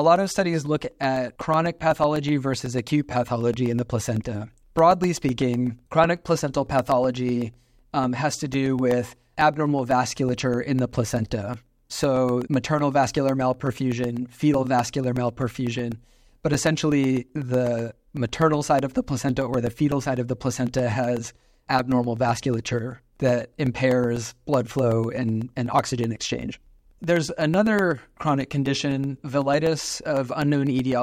lot of studies look at chronic pathology versus acute pathology in the placenta. Broadly speaking, chronic placental pathology um, has to do with abnormal vasculature in the placenta. So, maternal vascular malperfusion, fetal vascular malperfusion, but essentially the maternal side of the placenta or the fetal side of the placenta has abnormal vasculature that impairs blood flow and, and oxygen exchange. There's another chronic condition, villitis of unknown